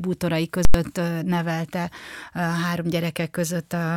bútorai között nevelte három gyerekek között a,